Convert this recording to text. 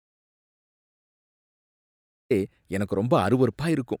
எனக்கு ரொம்ப அருவருப்பா இருக்கும்.